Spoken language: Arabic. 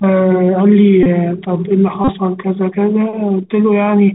آه قال لي آه، طب إيه اللي حصل كذا كذا قلت له يعني